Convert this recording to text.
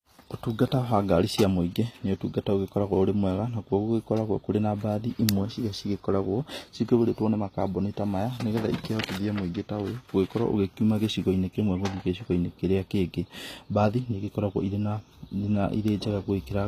Ũtungata wa ngari cia mũingĩ nĩ ũtungata ũgĩkoragwo ũrĩ mwega, nakuo gũgĩkoragwo kũrĩ na mbathi imwe cirĩa cĩgĩkoragwo cikĩgũrĩtwo nĩ makambũni ta maya, nĩgetha ĩkĩhotithie mũingĩ ta ũyũ gũgĩkorwo ũkiuma gĩcigo-inĩ kĩmwe gũthiĩ gĩcigo-inĩ kĩrĩa kĩngĩ. Mbathi nĩigĩkoragwo irĩ na, irĩ njega gũgĩkĩra